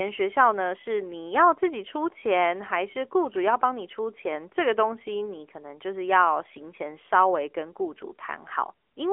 言学校呢，是你要自己出钱，还是雇主要帮你出钱？这个东西你可能就是要行前稍微跟雇主谈好。因